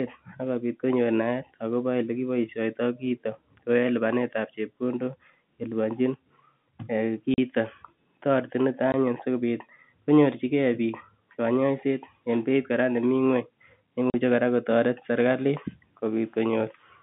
akobiit konyor naet akobo elekiboishoitoi kiiton kouu en libanetab chepkondok kelibonchin kiiton, toreti niton anyun sikobiit konyorchikee biik konyoiset en beiit kora nemii ngweny neimuche kora kotoret serikalit kobiit konyor